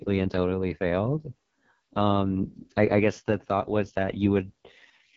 and totally failed. Um, I, I guess the thought was that you would